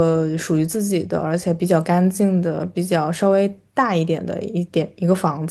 个属于自己的，而且比较干净的，比较稍微大一点的一点一个房